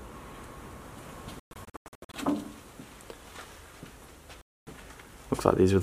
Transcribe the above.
Looks like these were the